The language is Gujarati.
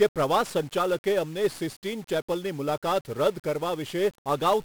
કે પ્રવાસ સંચાલકે અમને સિસ્ટીન ચેપલની મુલાકાત રદ કરવા વિશે અગાઉથી